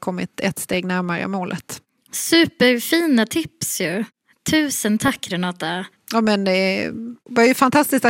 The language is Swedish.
kommit ett steg närmare målet. Superfina tips ju. Tusen tack Renata. Ja, men det var ju fantastiskt